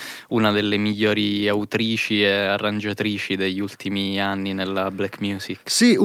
una delle migliori autrici e arrangiatrici degli ultimi anni nella black music. Sì,